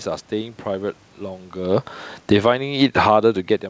are staying private longer they're finding it harder to get their money